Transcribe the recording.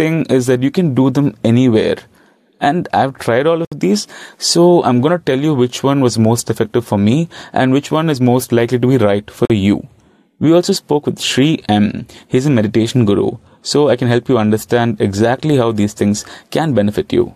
thing is that you can do them anywhere. And I've tried all of these, so I'm gonna tell you which one was most effective for me and which one is most likely to be right for you. We also spoke with Sri M. He's a meditation guru, so I can help you understand exactly how these things can benefit you.